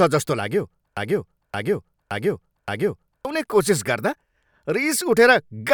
छ जस्तो लाग्यो सच्याउने कोसिस गर्दा रिस उठेर